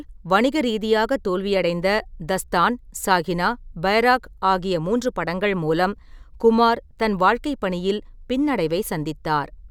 வணிக ரீதியாக தோல்வியடைந்த 'தஸ்தான்', 'சாகினா', 'பைராக்' ஆகிய மூன்று படங்கள் மூலம் குமார் தன் வாழ்கைப்பணியில் பின்னடைவை சந்தித்தார்.